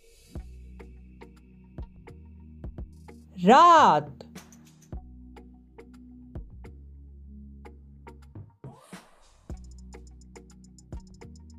रात